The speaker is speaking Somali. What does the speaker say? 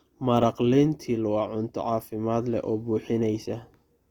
Maraq lentil waa cunto caafimaad leh oo buuxinaysa.